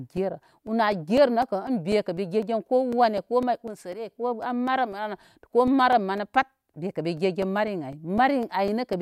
gere. urnə a gere nəkə in bekə be ge gen kowana ko may unsərə ko a marəm marirə ko ma rəm mani mikə mi gegen mari in ayi mari in ay sə